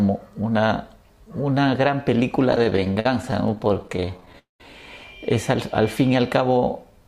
como una, una gran película de venganza, ¿no? Porque es al fin y al cabo